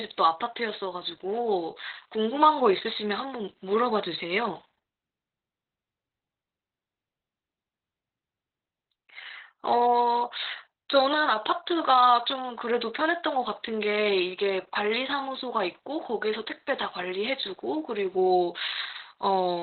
집도 아파트였어가지고, 궁금한 거 있으시면 한번 물어봐 주세요. 어, 저는 아파트가 좀 그래도 편했던 것 같은 게, 이게 관리사무소가 있고, 거기에서 택배 다 관리해주고, 그리고, 어,